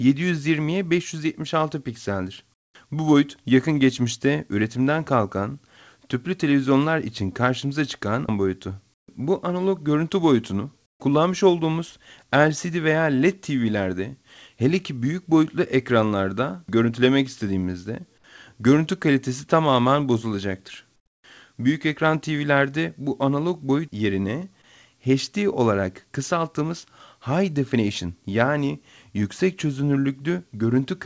720'ye 576 pikseldir. Bu boyut yakın geçmişte üretimden kalkan tüplü televizyonlar için karşımıza çıkan boyutu. Bu analog görüntü boyutunu kullanmış olduğumuz LCD veya LED TV'lerde hele ki büyük boyutlu ekranlarda görüntülemek istediğimizde görüntü kalitesi tamamen bozulacaktır. Büyük ekran TV'lerde bu analog boyut yerine HD olarak kısalttığımız High Definition yani yüksek çözünürlüklü görüntü